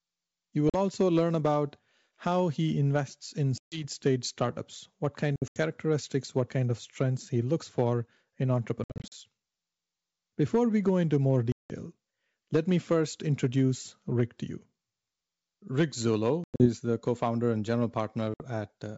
You will also learn about how he invests in seed stage startups, what kind of characteristics, what kind of strengths he looks for in entrepreneurs. Before we go into more detail, let me first introduce Rick to you. Rick Zullo is the co founder and general partner at uh,